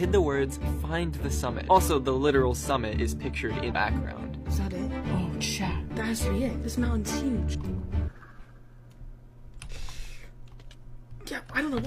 hid the words, find the summit. Also, the literal summit is pictured background. Is that it? Oh, chat. That has to be it. This mountain's huge. Yeah, I don't know